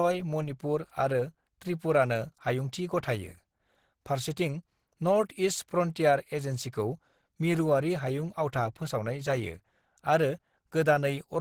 मणिपुर आरो त्रिपुरानो हायुंथि गथायो, फारसेथिं नर्थ-ईस्ट फ्रन्टियार एजेन्सीखौ मिरुआरि हायुं आवथा फोसावनाय जायो आरो गोदानै